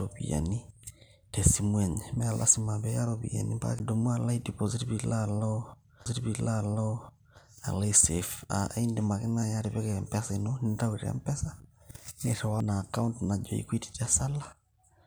ropiyaiani tesimu enye. Me lasima piya ropiyaiani mpaka ,adumu alo ai deposit pilo alo alo aiseef. Aidim nai atipika mpesa ino, nintau te mpesa nirriwaa ina account naji Equity Tesala,